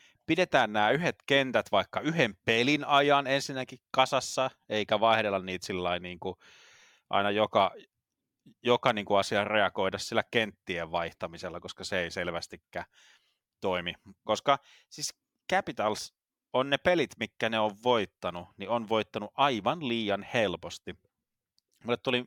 pidetään nämä yhdet kentät vaikka yhden pelin ajan ensinnäkin kasassa, eikä vaihdella niitä sillä niin kuin aina joka, joka niin kuin asia reagoida sillä kenttien vaihtamisella, koska se ei selvästikään toimi. Koska siis Capitals on ne pelit, mitkä ne on voittanut, niin on voittanut aivan liian helposti. Mulle tuli